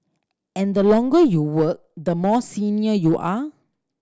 and the longer you work the more senior you are